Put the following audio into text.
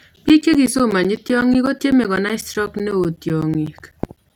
Biik che kisomonchi tyongik kotyeme konai stroke neo tyongik